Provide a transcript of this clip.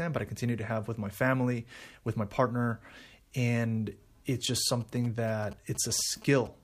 but I continue to have with my family, with my partner, and it's just something that it's a skill